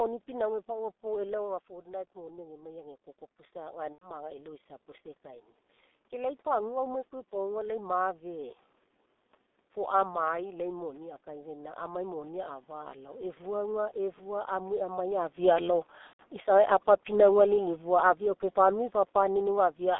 moni pinauga epaua puo elao fortnight ega moni agemai agekoko puo gaina maga elao eisa puo isa ekainia. Ke lai paguaumai koa iopoga, lai mafe foamai lai moni akaifaina amai moni afa alao efua auga efua amue amai afii alao, isagai apinauga lilifu afiau ke famili fapaniaina auga afia